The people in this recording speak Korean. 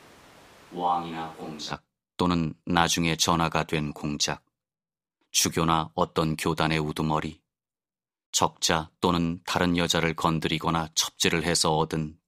왕이나 공작 또는 나중에 전화가된 공작, 주교나 어떤 교단의 우두머리, 적자 또는 다른 여자를 건드리거나 첩질을 해서 얻은